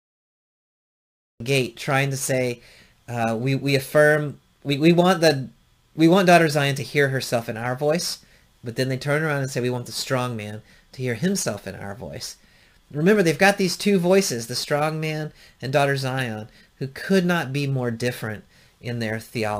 gate trying to say, uh, we, we affirm, we, we want the, we want daughter Zion to hear herself in our voice, but then they turn around and say, we want the strong man to hear himself in our voice. Remember, they've got these two voices, the strong man and daughter Zion, who could not be more different in their